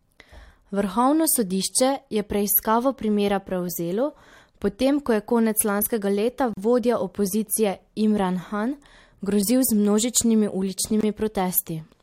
Vrhovno sodišče je preiskavo primera prevzelo, potem ko je konec lanskega leta vodja opozicije Imran Han grozil z množičnimi uličnimi protesti.